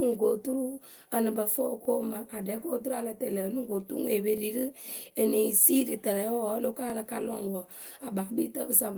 ŋwǝ ko turu ǝ lɨŋ pǝ fɨ o koomɨ aɖɛ kɨ oturu a la tɛŋ ŋlǝ̈ o lóo ko tuu ŋwǝ e pe ri rɨ e lɨŋ siiri tɨrɛ wǝǝ wǝ́ o lo ko a la ka lɔ ŋwǝ wɔɔ, akpakpitǝpɨ sa pɨ